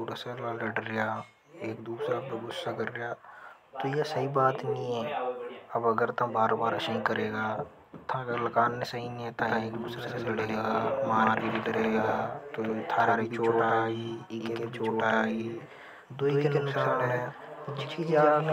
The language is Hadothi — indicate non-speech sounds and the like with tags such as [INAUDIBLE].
[UNINTELLIGIBLE] लड़ रहा, एक दूसरा गुस्सा कर रहा, तो यह सही बात नहीं है, अब अगर थां बार बार अशीं करेगा, थां गलकान नहीं सही नहीं है, थां एक दूसरा से लड़ेगा, मार पीट करेगा, तो थारे भी चोट ईके भी चोट आगी दोई के नुक्सान है। जीकी जाग